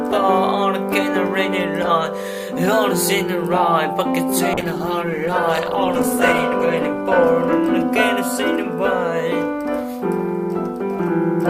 ball on again the rainy light. All is in the right, buckets in the hard light, all the thing.